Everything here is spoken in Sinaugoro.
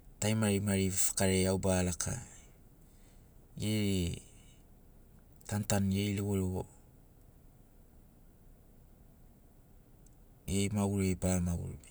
Tarimarima vefakariai au ba laka ḡeri tantanu ḡeri liḡoliḡo ḡeri maḡuriai ba maḡuri